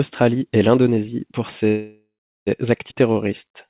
l'Australie et l'Indonésie pour ses activités terroristes.